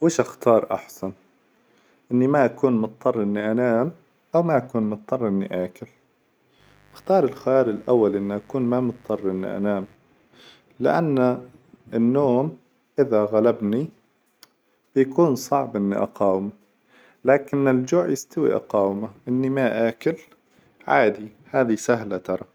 وش اختار أحسن، إني ما أكون مظطر إني أنام أو ما أكون مظطر إني آكل؟ اختار الخيار الأول، إني أكون ما مظطر إني أنام لأن النوم إذا غلبني بيكون صعب إني أقاومه لكن الجوع يستوي أقاومه، إني ما آكل عادي هذي سهلة ترى